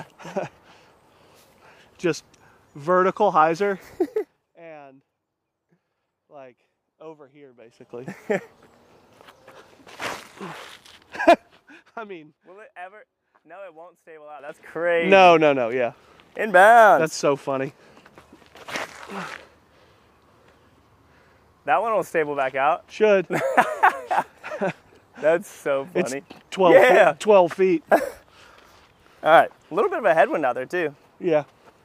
Just vertical hyzer and like over here basically. I mean Will it ever no it won't stable out. That's crazy. No, no, no, yeah. Inbound. That's so funny. That one will stable back out. Should. That's so funny. It's 12 yeah. feet. 12 feet. All right. A little bit of a headwind out there, too. Yeah.